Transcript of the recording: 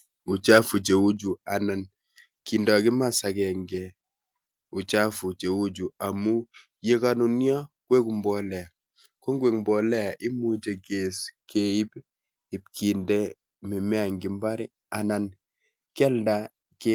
uchafu cheuchu anan kendoi kimasta agenge uchafu che uchu amuu yee kanun nyo koiku mbolea ko ngoik mbolea ko komechei keib ib kendoi mimea eng ibaar anan kealda keib